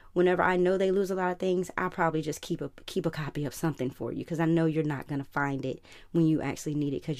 whenever I know they lose a lot of things, I probably just keep a keep a copy of something for you because I know you're not gonna find it when you actually need it because